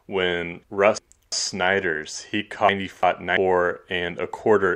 when Russ Snyder's he caught 94 and a quarter